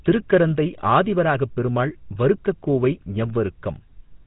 திருக்கரந்தை ஆதிவராகப் பெருமாள் வருக்கக்கோவை ஞவ்வருக்கம்